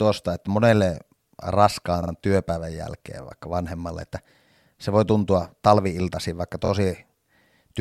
tuosta, että monelle raskaan työpäivän jälkeen vaikka vanhemmalle, että se voi tuntua talviiltaisin vaikka tosi